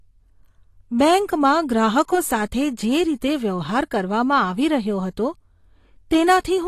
બેંકમાં ગ્રાહકો સાથે જે રીતે વ્યવહાર કરવામાં આવી રહ્યો હતો તેનાથી